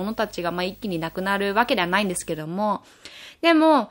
者たちがまあ一気になくなるわけではないんですけども、でも